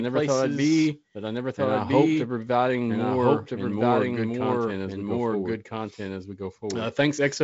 places that I never thought I'd be, and I hope to providing more and more good content as we go forward.